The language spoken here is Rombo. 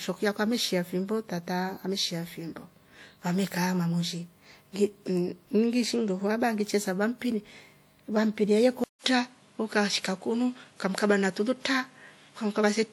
shekuyo akwa ameshia fimbo na tata ameshia fimbo vamekaama moshi, ini ngiishi nndo fo labda angechesa bampini bampini ilya yeekootra ukashikakunu ukamkaba na tulu tra! Ukakamkaba se